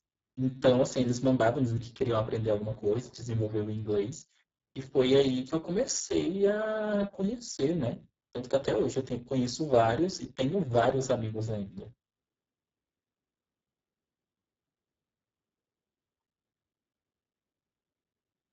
Então, assim, eles mandavam dizendo que queriam aprender alguma coisa, desenvolver o inglês. E foi aí que eu comecei a conhecer, né? Tanto que até hoje eu tenho- conheço vários e tenho vários amigos ainda.